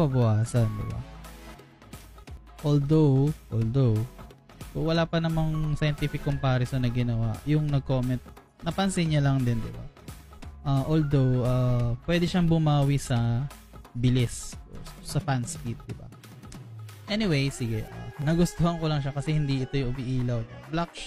mababawasan, di ba? Although, although, so wala pa namang scientific comparison na ginawa. Yung nag-comment, napansin niya lang din, di ba? Uh, although, uh, pwede siyang bumawi sa bilis, sa fan speed, di ba? Anyway, sige. Uh, nagustuhan ko lang siya kasi hindi ito yung umiilaw niya. Black